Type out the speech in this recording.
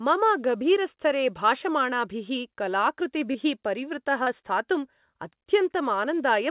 मम गभीरस्तरे भाषमाणाभिः कलाकृतिभिः परिवृतः स्थातुं अत्यन्तं आनन्दाय